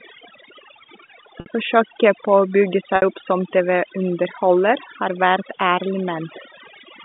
Så forsøket på å bygge seg opp som TV-underholder har vært ærlig ment.